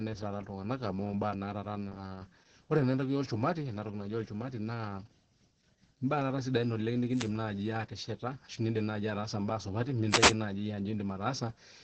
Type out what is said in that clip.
Naivas neas iltung'ana amu ore naa mbaa olchumati naa mbaa sidain nikidim ateshet